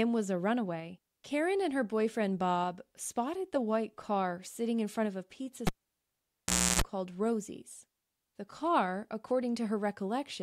was a runaway, Karen and her boyfriend Bob spotted the white car sitting in front of a pizza called Rosie's. The car, according to her recollection,